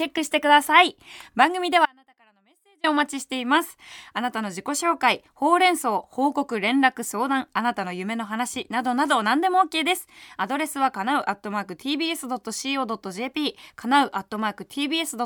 ェックしてください番組ではをお待ちしていますあなたの自己紹介ほうれん草報告連絡相談あなたの夢の話などなど何でも OK ですアドレスはかなう tbs.co.jp かなう tbs.co.jp